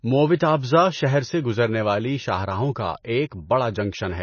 مووٹاپزھا شہر سے گزرنے والی شاہراہوں کا ایک بڑا جنکشن ہے۔